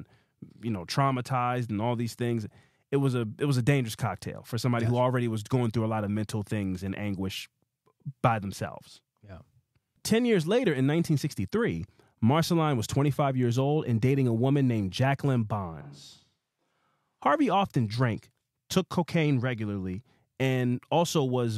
you know, traumatized and all these things. It was a it was a dangerous cocktail for somebody gotcha. who already was going through a lot of mental things and anguish by themselves. Yeah. 10 years later in 1963, Marceline was 25 years old and dating a woman named Jacqueline Bonds. Harvey often drank, took cocaine regularly, and also was